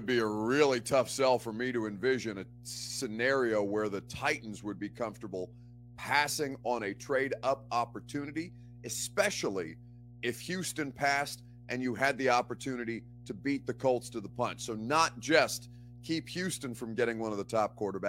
be a really tough sell for me to envision a scenario where the Titans would be comfortable passing on a trade up opportunity, especially if Houston passed and you had the opportunity to beat the Colts to the punch. So, not just keep Houston from getting one of the top quarterbacks.